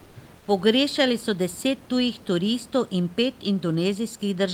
Pogrešali so deset tujih turistov in pet indonezijskih